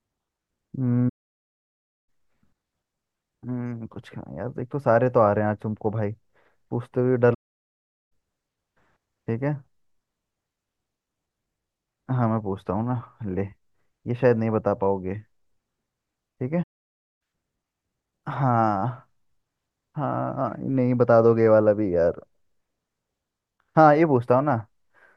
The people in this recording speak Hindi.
हम्म हम्म कुछ खा- यार एक तो सारे तो आ रहे हैं आज तुमको भाई पूछते हुए डर ठीक है हाँ मैं पूछता हूँ ना ले ये शायद नहीं बता पाओगे ठीक है हाँ हाँ नहीं बता दोगे ये वाला भी यार हाँ ये पूछता हूँ ना